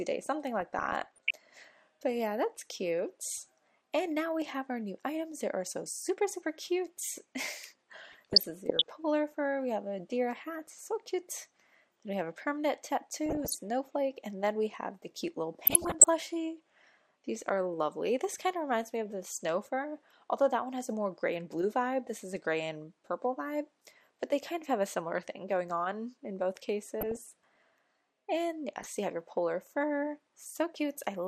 day, something like that. But yeah, that's cute. And now we have our new items. They are so super, super cute. this is your polar fur. We have a deer hat. So cute. Then we have a permanent tattoo, snowflake, and then we have the cute little penguin plushie. These are lovely. This kind of reminds me of the snow fur, although that one has a more gray and blue vibe. This is a gray and purple vibe, but they kind of have a similar thing going on in both cases. And yes, you have your polar fur. So cute. I love